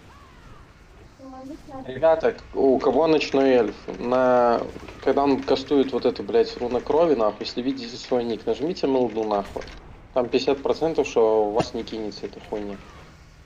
Ребята, у кого ночной эльф? На... Когда он кастует вот эту, блядь, руна крови, нахуй, если видите свой ник, нажмите мылду нахуй. Там 50% что у вас не кинется эта хуйня.